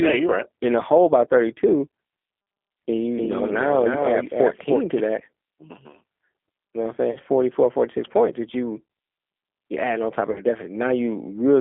yeah, you're right. in the hole by 32. And you know, now you add 14 to that Mm-hmm. You know what I'm saying? 44, 46 points that you you add on top of deficit. Now you really